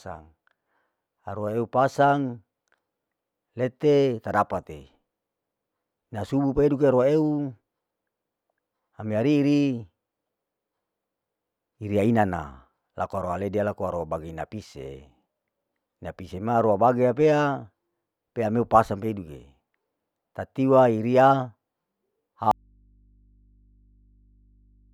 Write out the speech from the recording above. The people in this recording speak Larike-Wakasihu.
haruwae upasang lette tadate, na subuh ke aruwa eu ami ariri iriya inana, laku aruwa leidi laku aruwa bagena pise, ina pise ma arua bagena ina peya, pea meupasang peiduke, tatiwairiya